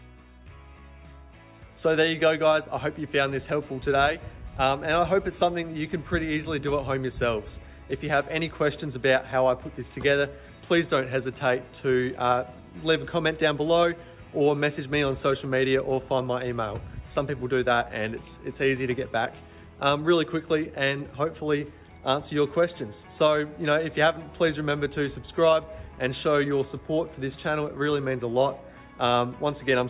So there you go, guys. I hope you found this helpful today. Um, and I hope it's something you can pretty easily do at home yourselves. If you have any questions about how I put this together, please don't hesitate to uh, leave a comment down below or message me on social media or find my email. Some people do that and it's, it's easy to get back um, really quickly and hopefully answer your questions. So, you know, if you haven't, please remember to subscribe and show your support for this channel. It really means a lot. Um, once again, I'm